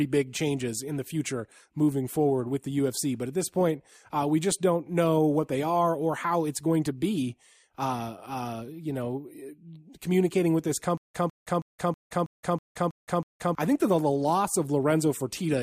big changes in the future moving forward with the UFC. But at this point, uh, we just don't know what they are or how it's going to be. Uh, uh, you know, communicating with this company I think that the, the loss of Lorenzo Fertitta